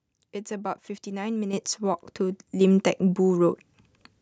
it's about fifty nine minutes' walk to Lim Teck Boo Road